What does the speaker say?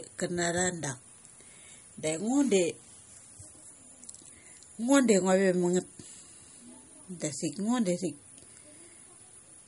chana tha dak, ai ngo de ngo de ngua ve ma ngeth dasik ngo dasik